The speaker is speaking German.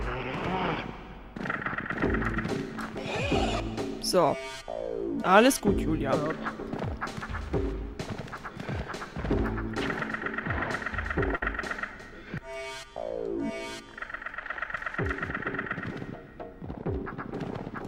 So. Alles gut, Julia.